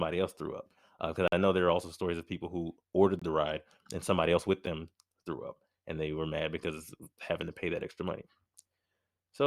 somebody else threw up. Because uh, I know there are also stories of people who ordered the ride and somebody else with them threw up and they were mad because having to pay that extra money. So